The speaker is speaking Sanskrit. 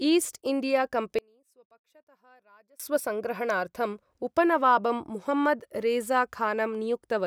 ईस्ट् इण्डिया कम्पेनी स्वपक्षतः राजस्वसङ्ग्रहणार्थम् उपनवाबं मुहम्मद् रेज़ा खानं नियुक्तवत्।